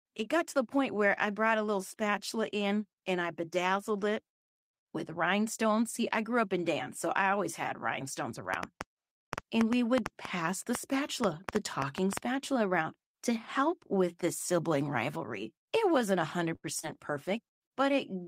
it got to the point where I brought a little spatula in and I bedazzled it with rhinestones. See, I grew up in dance, so I always had rhinestones around. And we would pass the spatula, the talking spatula around to help with this sibling rivalry. It wasn't 100% perfect, but it